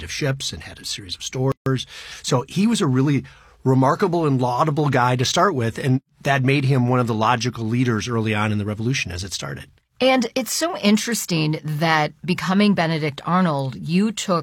of ships and had a series of stores. So he was a really remarkable and laudable guy to start with, and that made him one of the logical leaders early on in the revolution as it started. And it's so interesting that becoming Benedict Arnold, you took